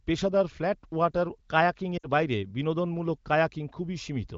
পেশাদার flat water কায়াকিংয়ের বাইরে বিনোদনমূলক কায়াকিং খুবই সীমিত।